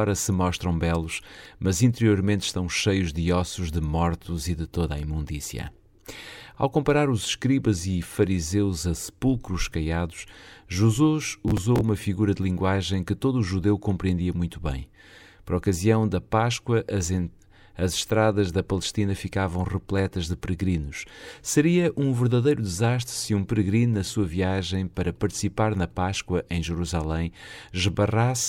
se mostram belos, mas interiormente estão cheios de ossos de mortos e de toda a imundícia. Ao comparar os escribas e fariseus a sepulcros caiados, Jesus usou uma figura de linguagem que todo judeu compreendia muito bem. Por ocasião da Páscoa, as, as estradas da Palestina ficavam repletas de peregrinos. Seria um verdadeiro desastre se um peregrino, na sua viagem para participar na Páscoa em Jerusalém, esbarrasse